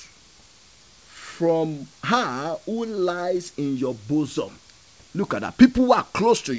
from her who lies in your bosom. Look at that. People who are close to